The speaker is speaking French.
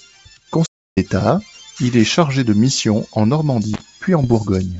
Conseiller d'État, il est chargé de missions en Normandie puis en Bourgogne.